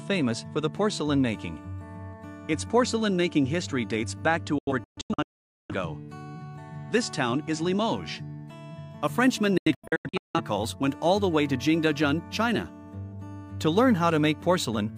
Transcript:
famous for the porcelain making. Its porcelain making history dates back to over 200 years ago. This town is Limoges. A Frenchman named Père d'Entrecolles went all the way to Jingdezhen, China, to learn how to make porcelain